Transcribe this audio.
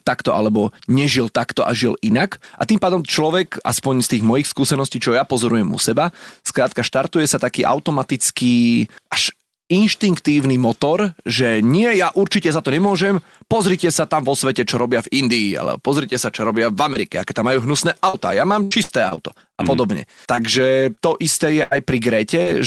takto alebo nežil takto a žil inak. A tým pádom človek, aspoň z tých mojich skúseností, čo ja pozorujem u seba, skrátka štartuje sa taký automatický až inštinktívny motor, že nie, ja určite za to nemôžem, pozrite sa tam vo svete, čo robia v Indii, ale pozrite sa, čo robia v Amerike, aké tam majú hnusné auta, ja mám čisté auto a mhm. podobne. Mm. Takže to isté je aj pri Grete,